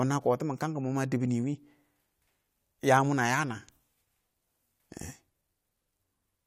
kʊn na kɔtɪmɪn kʊn ma dɛbʊ nɪɪ wɪɪn yaam wʊ na ya naa?.